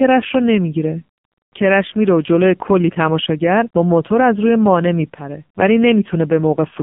کرش رو نمیگیره کرش میره و جلوی کلی تماشاگر با موتور از روی مانع میپره ولی نمیتونه به موقع فرود